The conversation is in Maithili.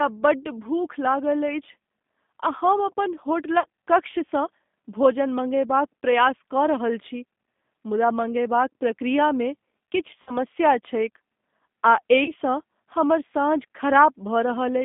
बड्ड भूख लागल अछि आ हम अपन होटलक कक्षसँ भोजन मंगयबाक प्रयास कऽ रहल छी, मुदा मंगयबाक प्रक्रियामे किछु समस्या छैक आ एहिसँ हमर साँझ खराब भऽ रहल